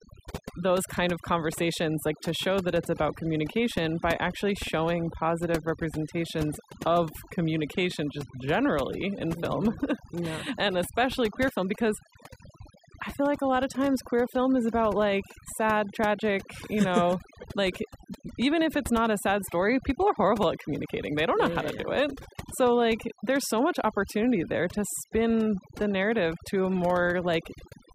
those kind of conversations like to show that it's about communication by actually showing positive representations of communication just generally in mm-hmm. film mm-hmm. yeah. and especially queer film because I feel like a lot of times queer film is about like sad, tragic, you know, like even if it's not a sad story, people are horrible at communicating. They don't know yeah, how to yeah. do it. So like there's so much opportunity there to spin the narrative to a more like